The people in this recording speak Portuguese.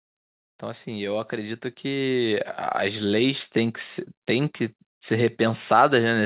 Então assim, eu acredito que as leis têm que se- têm que ser repensadas, né, nesse